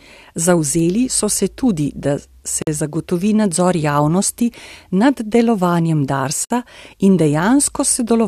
Zavzeli so se tudi, da se zagotovi nadzor javnosti nad delovanjem Darsa in dejansko